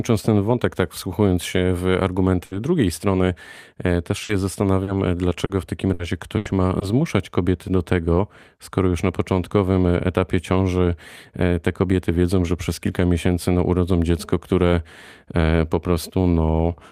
kończąc ten wątek, tak, tak, wsłuchując się w argumenty drugiej strony, e, też się zastanawiam, e, dlaczego w takim razie ktoś ma zmuszać kobiety do tego, skoro już na początkowym etapie ciąży e, te kobiety wiedzą, że przez kilka miesięcy no, urodzą dziecko, które po prostu no,